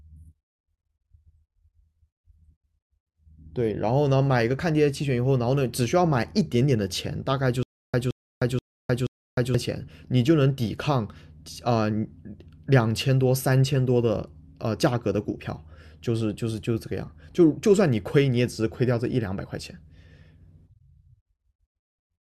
对，然后呢，买一个看跌的期权以后，然后呢，只需要买一点点的钱，大概就钱，你就能抵抗呃两千多、三千多的呃价格的股票，就是就是就是这个样，就就算你亏，你也只是亏掉这一两百块钱，